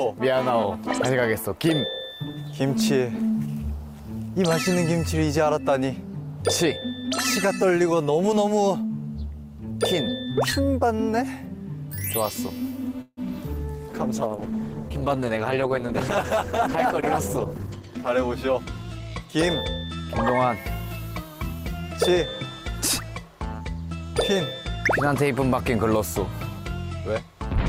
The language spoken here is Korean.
미안하오 다시 가겠어 김 김치 이 맛있는 김치를 이제 알았다니 치 치가 떨리고 너무너무 킨킨 받네 좋았어 감사하고 긴 받네 내가 하려고 했는데 할걸 잃었어 잘해보시오 김 김동환 치치 핀. 핀한테 이쁨 받긴 글렀어